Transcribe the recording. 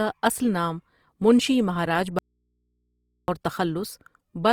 کا اصل نام منشی مہاراج اور تخلص